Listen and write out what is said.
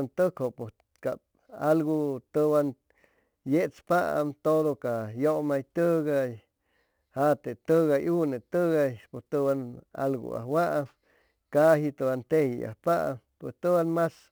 tʉkjʉ pʉj cap algu tʉwan yechpaam todo ca yʉmaytʉgay jatetʉgay unetʉgay pʉj tʉwan algu ajwaam caji tʉwan tejiajpaam pʉj tʉwan mas